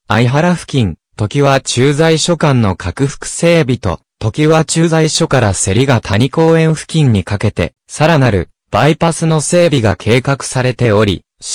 相原付近、時は駐在所間の拡幅整備と、時は駐在所から競りが谷公園付近にかけて、さらなるバイパスの整備が計画されており、